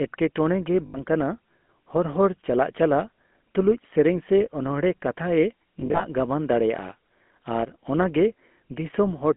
ᱮᱴᱠᱮᱴᱚᱲᱮᱜᱮ ᱵᱟᱝᱠᱟᱱᱟ ᱦᱚᱨ ᱦᱚᱨ ᱪᱟᱞᱟᱜ ᱪᱟᱞᱟᱜ ᱛᱩᱞᱩᱡ ᱥᱮᱨᱮᱧ ᱥᱮ ᱚᱱᱚᱬᱦᱮ ᱠᱟᱛᱷᱟ ᱮ ᱜᱟᱜ ᱜᱟᱵᱟᱱ ᱫᱟᱲᱮᱭᱟᱜᱼᱟ ᱟᱨ ᱚᱱᱟᱜᱮ ᱫᱤᱥᱟᱹᱢ